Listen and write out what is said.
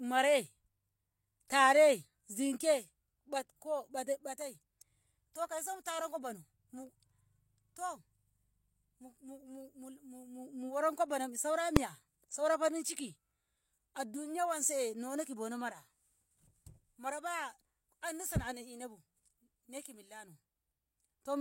maraye tare zinke btko- ba- batai, o kauso mutaronko bono muu to- mu- mu- mu- muwaranko bono saura miya saura farin ciki' a duniya wanse noni ki boni mara, mara baya andi sna'a in innabu na'eki millano, to